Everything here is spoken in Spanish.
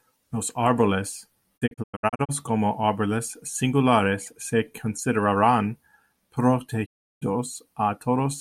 Los árboles declarados como árboles singulares se considerarán protegidos a todos